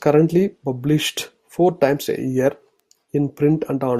currently published four times a year, in print and